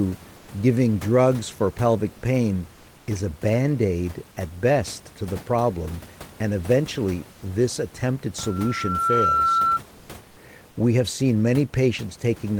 giving drugs for pelvic pain is a band aid at best to the problem, and eventually this attempted solution fails. We have seen many patients taking